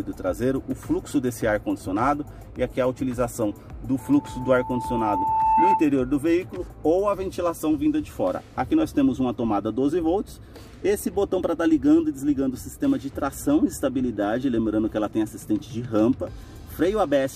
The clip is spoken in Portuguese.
vidro traseiro, o fluxo desse ar condicionado e aqui a utilização do fluxo do ar condicionado no interior do veículo ou a ventilação vinda de fora. Aqui nós temos uma tomada 12 volts esse botão para estar tá ligando e desligando o sistema de tração e estabilidade, lembrando que ela tem assistente de rampa freio ABS